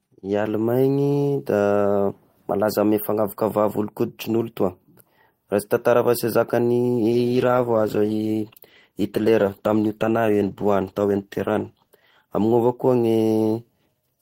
I Alemaigny da malaza amy fanavakava volo-koditrin'olo toa, raha sy hitantara afa sy zakany i raha va za i Hitler ah, tamy io tagnà io no niboahany, tao eh niterahagny. Amigny avao koa ny